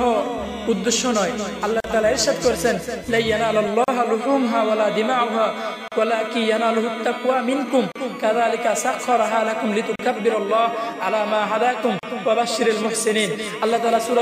উদ্দেশ্য নয় আল্লাহ তালা ইরশাদ করেছেন আল্লাহ তালা